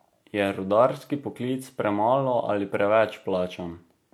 Je rudarski poklic premalo ali preveč plačan?